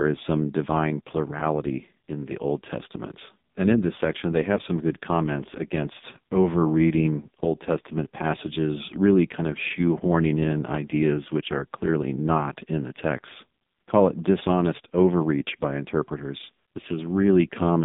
is some divine plurality in the Old Testament. And in this section, they have some good comments against overreading Old Testament passages, really kind of shoehorning in ideas which are clearly not in the text. Call it dishonest overreach by interpreters. This is really common